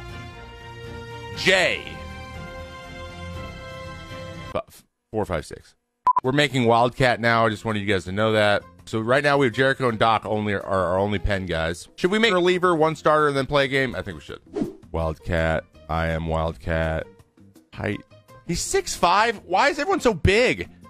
J. Four, five, six. We're making Wildcat now. I just wanted you guys to know that. So right now we have Jericho and Doc only are our only pen guys. Should we make reliever, one starter, and then play a game? I think we should. Wildcat. I am Wildcat. Height. He's six five. Why is everyone so big?